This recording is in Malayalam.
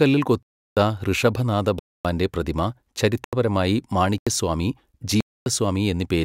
കൊത്തിയെടുത്ത ഋഷഭനാഥഭഗവാൻ്റെ പ്രതിമ ചരിത്രപരമായി മാണിക്യസ്വാമി, ജീവന്തസ്വാമി എന്നീ